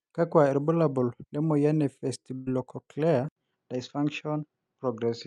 kakua irbulabol le moyian e Vestibulocochlear dysfunction, progressive?